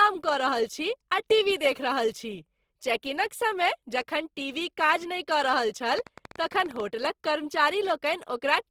कऽ रहल छी आ टीवी देखि रहल छी। चेक इनक समय जखन टीवी काज नहि कऽ रहल छल तखन होटलक कर्मचारी लोकनि ओकरा